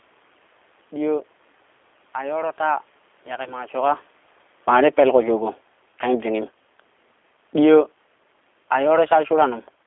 diya a yooro ta ya ke maa shoko maa ti pel ko shoko ƙen vingin diya a yooro shar shuranwu